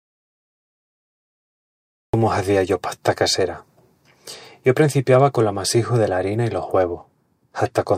cómu hazía yo pasta casera. Yo prencipiava col amassiju dela harina i los güevus, hata